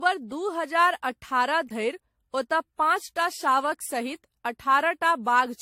दू हजार अठारह धरि, ओतय, पाञ्चटा शावक सहित अठारहटा बाघ